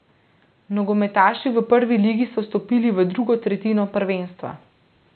Nogometaši v prvi ligi so vstopili v drugo tretjino prvenstva.